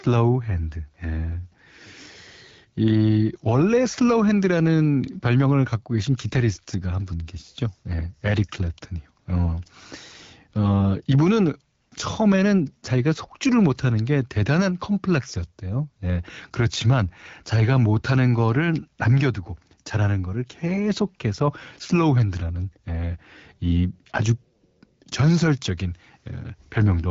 Slow Hand. 예. 이 원래 슬로우 핸드라는 발명을 갖고 계신 기타리스트가 한 분 계시죠. 예. 에릭 클랩튼이요. 어. 어, 이분은 처음에는 자기가 속주를 못하는 게 대단한 컴플렉스였대요. 예. 그렇지만 자기가 못하는 거를 남겨두고 잘하는 거를 계속해서 슬로우 핸드라는 예, 이 아주 전설적인 예, 별명도